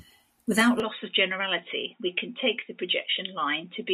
Without loss of generality, we can take the projection line to be